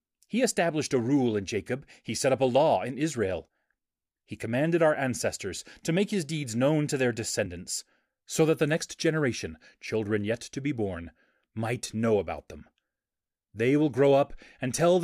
He established a rule in Jacob, he set up a law in Israel. He commanded our ancestors to make his deeds known to their descendants, so that the next generation, children yet to be born, might know about them. They will grow up and tell